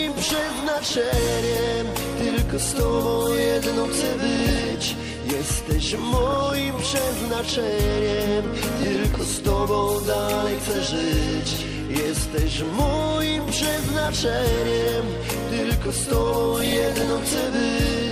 przeznaczeniem Tylko z Tobą jedno chcę być Jesteś moim przeznaczeniem Tylko z Tobą dalej chcę żyć Jesteś moim przeznaczeniem Tylko z Tobą jedno chcę być